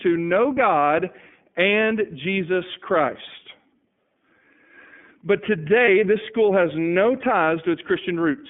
to know God and Jesus Christ. But today, this school has no ties to its Christian roots.